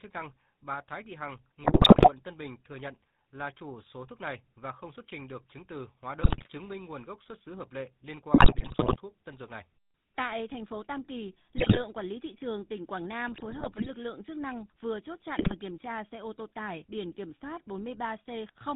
chức năng, bà Thái Thị Hằng, ngụ ở quận Tân Bình thừa nhận là chủ số thuốc này và không xuất trình được chứng từ, hóa đơn chứng minh nguồn gốc xuất xứ hợp lệ liên quan đến số thuốc tân dược này. Tại thành phố Tam Kỳ, lực lượng quản lý thị trường tỉnh Quảng Nam phối hợp với lực lượng chức năng vừa chốt chặn và kiểm tra xe ô tô tải biển kiểm soát